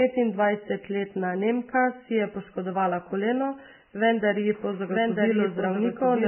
Petindvajsetletna Nemka si je poškodovala koleno, vendar ji po zagotovilu zdravnikov